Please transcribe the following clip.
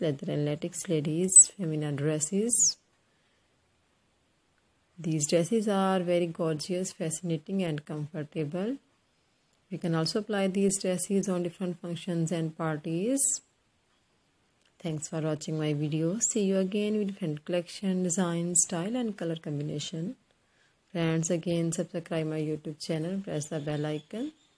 leather and latex ladies feminine dresses these dresses are very gorgeous fascinating and comfortable you can also apply these dresses on different functions and parties Thanks for watching my video. See you again with different collection, design, style and color combination. Friends, again subscribe my YouTube channel, press the bell icon.